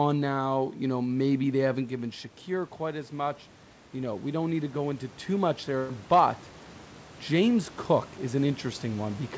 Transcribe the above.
now. You know, maybe they haven't given Shakir quite as much. You know, we don't need to go into too much there, but James Cook is an interesting one because